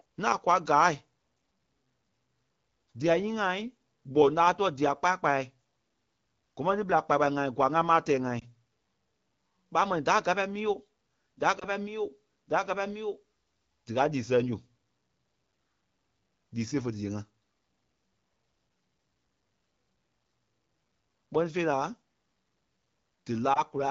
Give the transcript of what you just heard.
ńâai la kwa gáai diai nyíi ŋai gbɔŋ láa tuɛ dia kpaya kpayai gɔmɛti ɓela kpaya kpaya ŋai gwaa ŋai ma a tɛɛ ŋai. ɓa mɛni dâa gâpai míyo, dâa gâpai míyo, dâa gâpai míyo, díkaa lii sɛlɛŋ su lii sêe fé díyee ŋá. Kpɛ́ni fêi laa dílaa kulâai